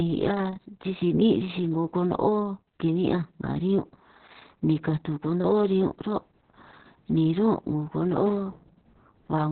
ni 'hia sisi niín sisi 'ngo kono'ó kini'ñanj nga riñun' ni katu 'ngo kono'ó riñun' ruhuó', ni rún' 'ngo kono'ó ba